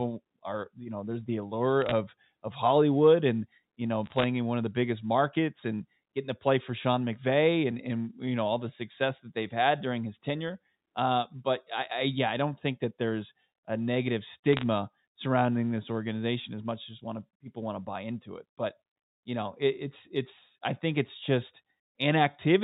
are, you know, there's the allure of of Hollywood and you know playing in one of the biggest markets and getting to play for Sean McVay and and you know all the success that they've had during his tenure. Uh, but I, I, yeah, I don't think that there's a negative stigma surrounding this organization as much as want to, people want to buy into it. But you know, it, it's it's I think it's just inactivity